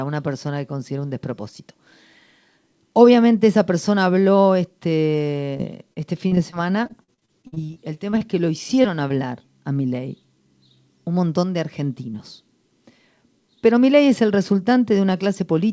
a una persona que considera un despropósito. Obviamente esa persona habló este, este fin de semana y el tema es que lo hicieron hablar a Milei un montón de argentinos. Pero Milei es el resultante de una clase política